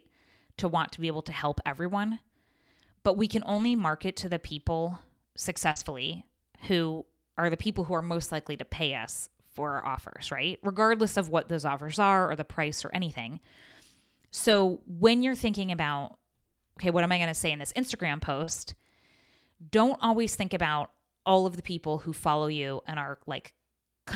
to want to be able to help everyone, but we can only market to the people successfully who are the people who are most likely to pay us for our offers, right? Regardless of what those offers are or the price or anything. So when you're thinking about, okay, what am I going to say in this Instagram post? Don't always think about all of the people who follow you and are like